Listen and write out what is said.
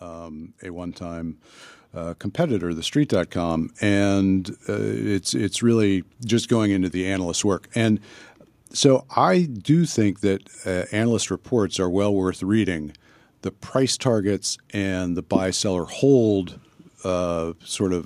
um, a one time. Uh, competitor, the Street.com, and uh, it's it's really just going into the analyst work. And so I do think that uh, analyst reports are well worth reading. The price targets and the buy seller hold uh, sort